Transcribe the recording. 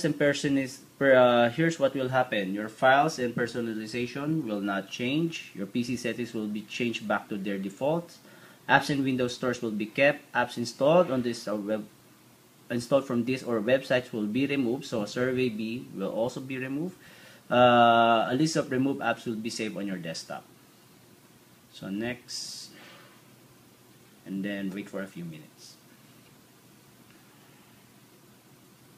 and person is uh, here's what will happen. Your files and personalization will not change. Your PC settings will be changed back to their default. Apps and Windows stores will be kept. Apps installed on this uh, web installed from this or websites will be removed. So Survey B will also be removed. Uh, a list of removed apps will be saved on your desktop. So next, and then wait for a few minutes.